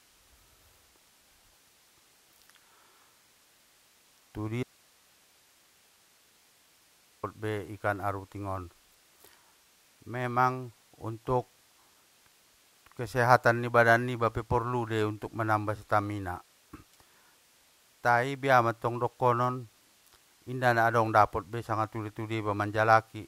Tudia bei ikan aruting on, memang untuk kesehatan ni badan niba pe porludei untuk manambah stamina, tai bia mattong dokonon, inda na adong dapot be sanga tudia dia iba manjalaki.